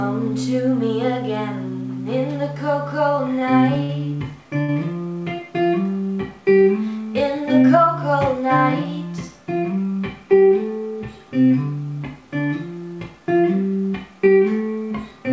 to me again in the cold, cold night